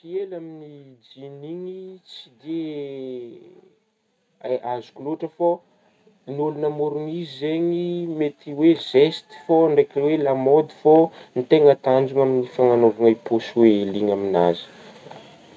hely amigny jinigna igny tsy ha-_hazoko lôtra fô ,ny ologna namorogno izy zegny mety hoe zesta fô ndraiky hoe lamôdy fô tegna tanjogna aminah fananaovagna pôsy hely igny aminazy.